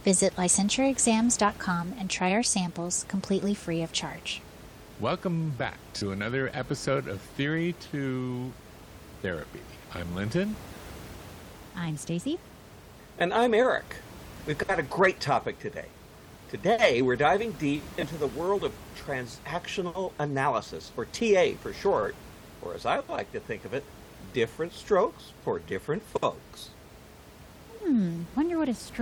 Visit licensureexams.com and try our samples completely free of charge. Welcome back to another episode of Theory to Therapy. I'm Linton. I'm Stacy. And I'm Eric. We've got a great topic today. Today, we're diving deep into the world of transactional analysis, or TA for short, or as I like to think of it, different strokes for different folks. Hmm, wonder what a stroke